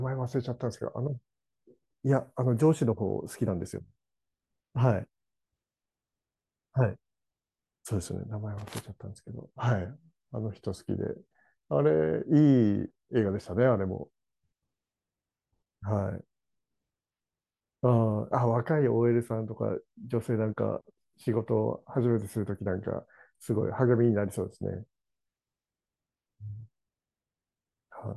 前忘れちゃったんですけど、あの、いや、あの、上司の方好きなんですよ。はい、はい。そうですよね。名前忘れちゃったんですけど、はい。あの人好きで。あれ、いい映画でしたね、あれも。はい。あーあ、若い OL さんとか女性なんか仕事を初めてするときなんかすごい励みになりそうですね。は